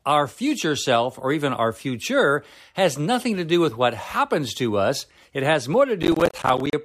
our future self or even our future has nothing to do with what happens to us. It has more to do with how we